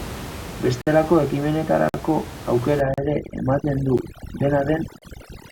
Bestelako ekimenetarako aukera ere ematen du, dena den,